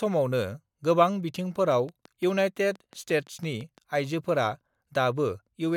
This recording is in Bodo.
समावनो, गोबां बिथिंफोराव इउनायटेद स्तेत्सनि आयजोफोरा दाबो